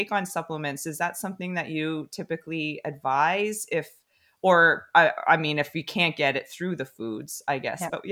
on supplements? Is that something that you typically advise if, or I, I mean, if we can't get it through the foods, I guess. Yeah. But